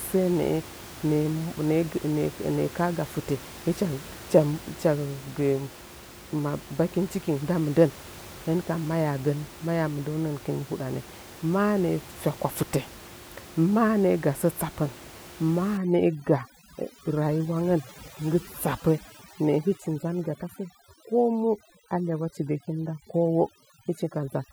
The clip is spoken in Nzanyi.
səə nə’ə nə’ə nə’ə nə’ə ka’aga fitə hɨcha gə bakin ciki nda mɨndə dəunəngənkin nii hudanə, maa nə’ə fyakwa fɨtə maa nə’ə ga sə tsapən, maa nə’ə ga rayuulangən nggɨ tsapə nə’ə hɨchi nzanga tasə komu alyawachigəkin nda kowo hɨchi ka ndzakɨn.